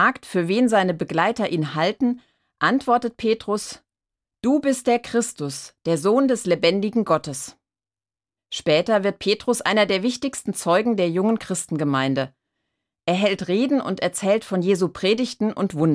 fragt, für wen seine Begleiter ihn halten, antwortet Petrus, Du bist der Christus, der Sohn des lebendigen Gottes. Später wird Petrus einer der wichtigsten Zeugen der jungen Christengemeinde. Er hält Reden und erzählt von Jesu Predigten und